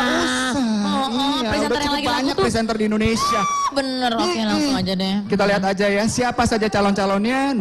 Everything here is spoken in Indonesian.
usah. Oh, oh, iya, presenter yang lagi banyak tuh. presenter di Indonesia. Ah, bener, oke okay, langsung aja deh. Kita lihat aja ya siapa saja calon-calonnya